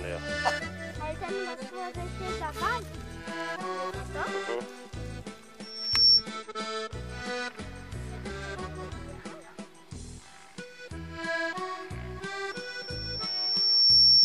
ja. Ale ten masz się zawali. To? Mhm.